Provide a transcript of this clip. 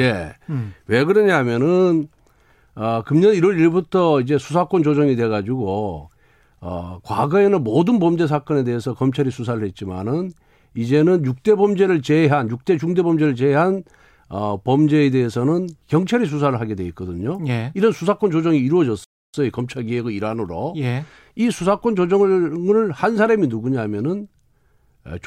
예. 음. 왜 그러냐면은 어, 금년 1월 1일부터 이제 수사권 조정이 돼 가지고 어, 과거에는 모든 범죄 사건에 대해서 검찰이 수사를 했지만은 이제는 6대 범죄를 제외한 6대 중대 범죄를 제외한 어, 범죄에 대해서는 경찰이 수사를 하게 돼 있거든요. 예. 이런 수사권 조정이 이루어졌어요. 검찰 개혁의 일환으로. 예. 이 수사권 조정을 한 사람이 누구냐면은 어,